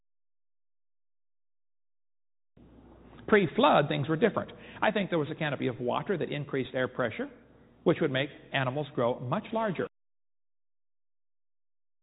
Pre flood, things were different. I think there was a canopy of water that increased air pressure, which would make animals grow much larger.